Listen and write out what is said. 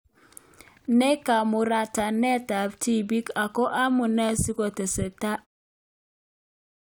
Ne kamuratanet ab tibiik ako amune si kotesetai ako maiyanat eng